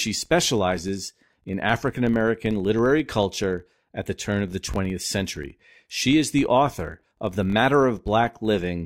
she specializes in African American literary culture at the turn of the 20th century. She is the author of The Matter of Black Living,